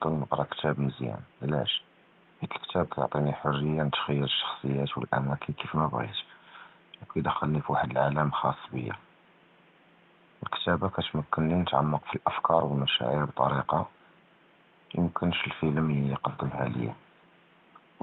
נִقְרָא קִתָּאב מְזְיָאן, עַלַאש? חִית אִל-קִתָּאב קִתְּעַטִּי חֻרִיָּה נִתְחַ'יֵּל אִשְשַחְסִיָּאת וְאִל-אַמָאקְן כִּיף מָא בְגִית, וְיְדְכְּלִינִי פִיוּחְד עָלַם חַ'اصּ בִיָא. אִל-מַכְתְּבַּה קִתְּמַכְּנִי נִתְעַמַּק פִי אִל-אַפְקָאר וְאִל-מַשְשָאִר בְּטַרִיקָה מַיְמְכִּנְש אִל-פִילְם יְקַדְּמְהָ לִיָא,